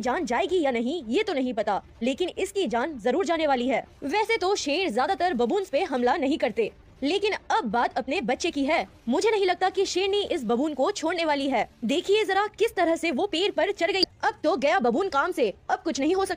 जान जाएगी या नहीं ये तो नहीं पता लेकिन इसकी जान जरूर जाने वाली है वैसे तो शेर ज्यादातर बबून पे हमला नहीं करते लेकिन अब बात अपने बच्चे की है मुझे नहीं लगता कि शेरनी इस बबून को छोड़ने वाली है देखिए जरा किस तरह से वो पेड़ पर चढ़ गई अब तो गया बबून काम से अब कुछ नहीं हो